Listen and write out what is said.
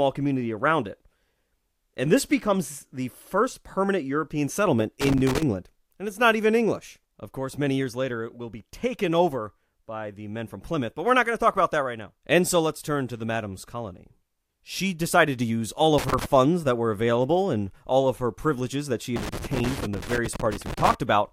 community around it. And this becomes the first permanent European settlement in New England. And it's not even English. Of course, many years later, it will be taken over by the men from Plymouth, but we're not going to talk about that right now. And so let's turn to the Madam's colony. She decided to use all of her funds that were available and all of her privileges that she had attained from the various parties we've talked about